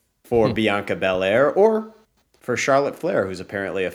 for hmm. Bianca Belair or for Charlotte Flair, who's apparently a